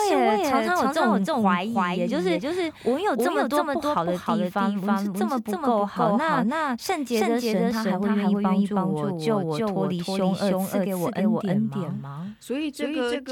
实我也常常有这种怀疑，耶，就是我有这么多不好的地方，我是这么不够好，那圣洁的神他还会愿意帮助我，救我脱离凶恶，赐给我恩典吗？所以，这